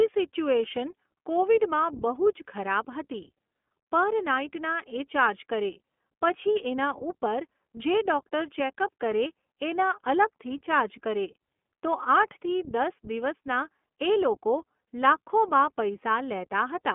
Situation કોવિડમાં બહુ જ ખરાબ હતી. પર નાઇટના એ ચાર્જ કરે, પછી એના ઉપર જે ડૉક્ટર ચૅકઅપ કરે એના અલગથી ચાર્જ કરે, તો આઠથી દસ દિવસના એ લોકો લાખોમાં પૈસા લેતા હતા